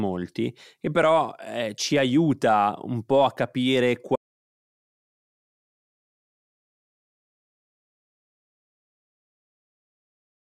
molti, che però eh, ci aiuta un po' a capire quanto